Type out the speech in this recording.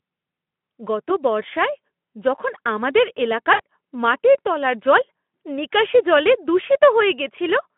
গত বর্ষায় যখন আমাদের এলাকার মাটির তলার জল নিকাশী জলে দূষিত হয়ে গেছিল